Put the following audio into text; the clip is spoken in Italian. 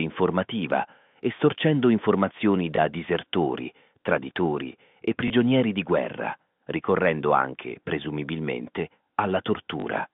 informativa, estorcendo informazioni da disertori, traditori e prigionieri di guerra, ricorrendo anche, presumibilmente, alla tortura.